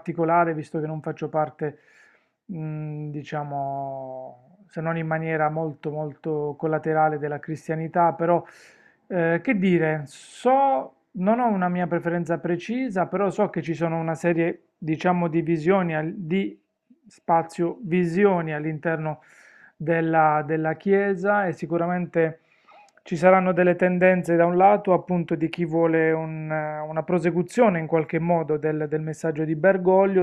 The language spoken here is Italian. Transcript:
particolare, visto che non faccio parte, mh, diciamo, se non in maniera molto, molto collaterale della cristianità, però eh, che dire, so, non ho una mia preferenza precisa, però so che ci sono una serie, diciamo, di visioni, al- di spazio visioni all'interno della, della Chiesa e sicuramente ci saranno delle tendenze da un lato, appunto, di chi vuole un, eh, una prosecuzione in qualche modo del, del messaggio di Bergoglio,